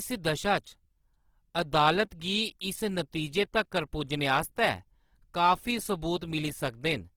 इस दशा च, अदालत गी इस नतीजे तक्कर पुज्जने आस्तै काफी सबूत मिली सकदे